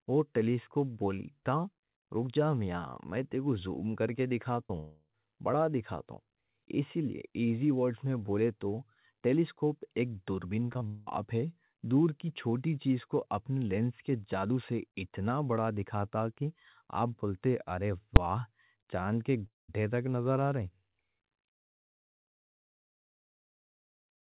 وہ ٹیلیسکوپ بولی تاں: رک جا، میان، میں تی کو زوم کر کے دکھاتا ہوں، بڑا دکھاتا ہوں۔ اس لئے ایزی وارڈ میں بولے تو، ٹیلیسکوپ ایک دوربین کا باپ ہے، دور کی چھوٹی چیز کو اپنے لینس کے جادو سے اتنا بڑا دکھاتا کہ آپ بولتے: ارے واہ، چاند کے گڑھے تک نظر آ رہے ہیں۔